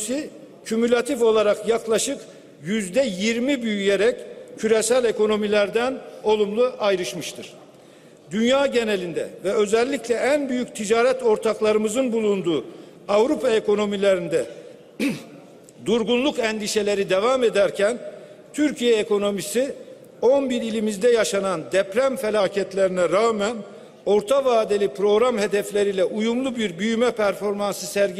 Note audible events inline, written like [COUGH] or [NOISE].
kümülatif olarak yaklaşık yüzde yirmi büyüyerek küresel ekonomilerden olumlu ayrışmıştır. Dünya genelinde ve özellikle en büyük ticaret ortaklarımızın bulunduğu Avrupa ekonomilerinde [CLEARS THROAT] durgunluk endişeleri devam ederken Türkiye ekonomisi 11 ilimizde yaşanan deprem felaketlerine rağmen orta vadeli program hedefleriyle uyumlu bir büyüme performansı